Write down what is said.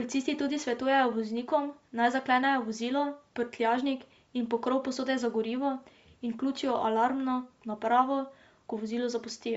Policisti tudi svetujejo voznikom, naj zaklenejo vozilo, prtljažnik in pokrov posode za gorivo in vključijo alarmno napravo, ko vozilo zapustijo.